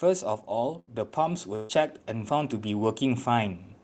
first of all the pumps were checked and found to be working fine